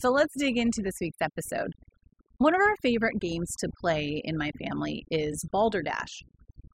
so let's dig into this week's episode. One of our favorite games to play in my family is Balderdash.